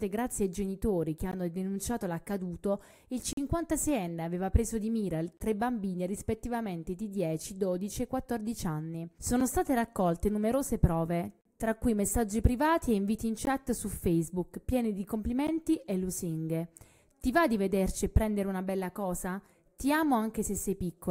grazie ai genitori che hanno denunciato l'accaduto, il 56enne aveva preso di mira tre bambine rispettivamente di 10, 12 e 14 anni. Sono state raccolte numerose prove, tra cui messaggi privati e inviti in chat su Facebook, pieni di complimenti e lusinghe. Ti va di vederci e prendere una bella cosa? Ti amo anche se sei piccola.